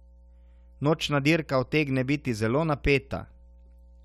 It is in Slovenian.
Nočna dirka utegne biti zelo napeta.